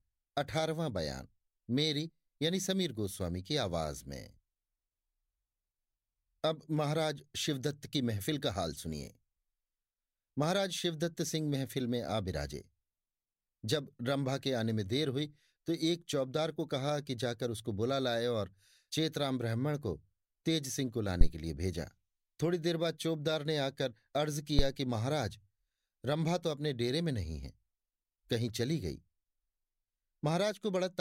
अठारवां बयान मेरी यानी समीर गोस्वामी की आवाज में अब महाराज शिवदत्त की महफिल का हाल सुनिए महाराज शिवदत्त सिंह महफिल में आ बिराजे जब रंभा के आने में देर हुई तो एक चौबदार को कहा कि जाकर उसको बुला लाए और चेतराम ब्राह्मण को तेज सिंह को लाने के लिए भेजा थोड़ी देर बाद चोपदार ने आकर अर्ज किया कि महाराज रंभा तो अपने डेरे में नहीं है कहीं चली गई महाराज को बड़ा